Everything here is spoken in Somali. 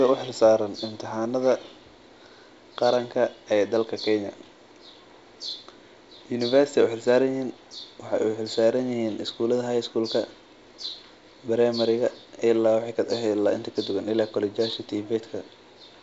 u xil saaran imtixanada qaranka dowlada kenya